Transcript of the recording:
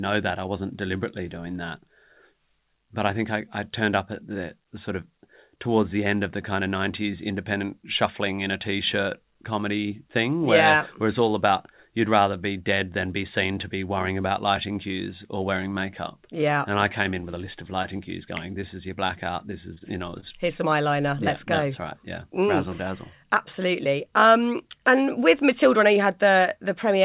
know that. I wasn't deliberately doing that but I think I, I turned up at the, sort of towards the end of the kind of 90s independent shuffling in a t shirt comedy thing where, yeah. where it's all about you'd rather be dead than be seen to be worrying about lighting cues or wearing makeup. Yeah. And I came in with a list of lighting cues going, this is your blackout, this is, you know, Here's some eyeliner, yeah, let's go. That's right, yeah. Mm. Razzle dazzle. Absolutely. Um, and with Matilda, I know you had the, the premiere